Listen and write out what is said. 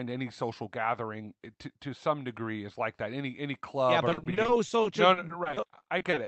any social gathering eh, to, to some degree is like that. Any any club, yeah, but no social. No, no, right. No. I get it,